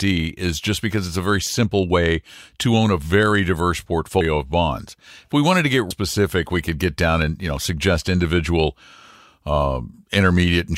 is just because it's a very simple way to own a very diverse portfolio of bonds. If we wanted to get specific, we could get down and you know suggest individual, uh, intermediate, and